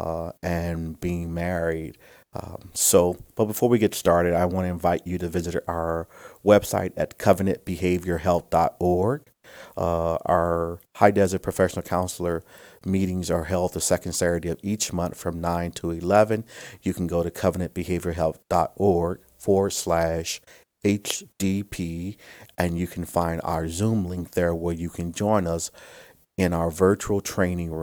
uh, and being married? Um, so, but before we get started, I want to invite you to visit our website at covenantbehaviorhealth.org. Uh, our High Desert Professional Counselor meetings are held the second Saturday of each month from 9 to 11. You can go to covenantbehaviorhealth.org forward slash HDP and you can find our Zoom link there where you can join us in our virtual training